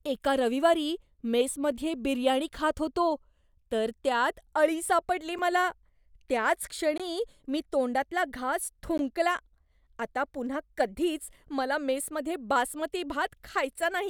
एका रविवारी मेसमध्ये बिर्याणी खात होतो, तर त्यात अळी सापडली मला, त्याच क्षणी मी तोंडातला घास थुंकला. आता पुन्हा कधीच मला मेसमध्ये बासमती भात खायचा